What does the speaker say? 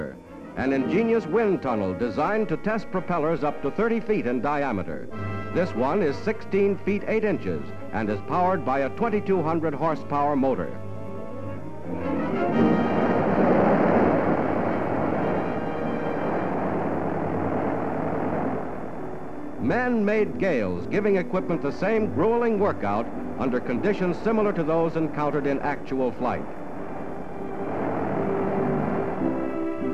an ingenious wind tunnel designed to test propellers up to 30 feet in diameter. This one is 16 feet 8 inches and is powered by a 2200 horsepower motor. man-made gales giving equipment the same grueling workout under conditions similar to those encountered in actual flight.